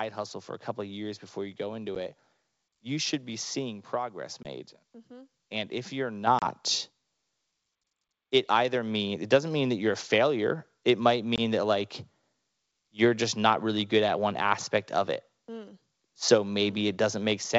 hustle for a couple of years before you go into it, you should be seeing progress made. Mm-hmm. And if you're not, it either mean it doesn't mean that you're a failure. It might mean that like you're just not really good at one aspect of it. Mm. So maybe it doesn't make